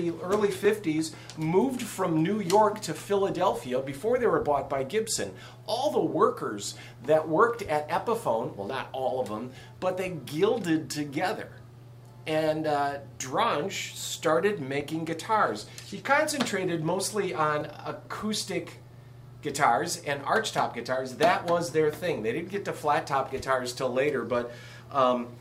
the early 50s moved from New York to Philadelphia before they were bought by Gibson. All the workers that worked at Epiphone, well not all of them, but they gilded together. And uh, Dronge started making guitars. He concentrated mostly on acoustic guitars and archtop guitars. That was their thing. They didn't get to flat top guitars till later, but um,